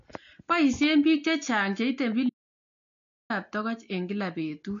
Boisen biik chechang cheitei billionit facebook eng kila betuu